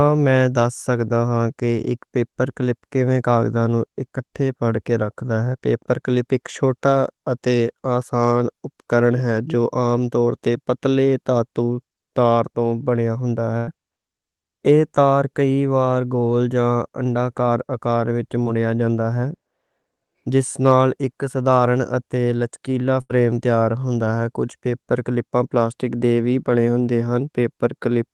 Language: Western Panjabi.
میں دس سکدا ہاں کہ اک پیبر کلیپ کیمیں کاغاں کٹھے پھڑ کے رکھدا ہے۔ پیجاں کے لئے اک چھوٹا اتے آسان اوزار جو عام طور تے پتلی دھاتو تار توں بنیا ہوندا ہے۔ تار کئی وار گول جاں انڈاکار وٹ مڑیا جاندا ہے۔ جس نال اک سادہ اتے لچکیلا فریم تیار ہوندا ہے۔ اتے اس طرح